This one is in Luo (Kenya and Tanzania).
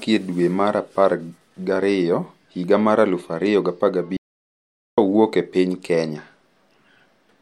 e dwe mar apar gi ariyo higa mar 2015 owuok e piny Kenya.